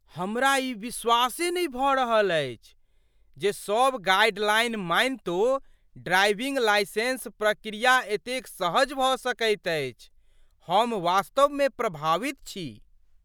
हमरा ई विश्वासे नहि भऽ रहल अछि जे सब गाइडलाइन मानितो ड्राइविंग लाइसेंस प्रक्रिया एतेक सहज भऽ सकैत अछि। हम वास्तवमे प्रभावित छी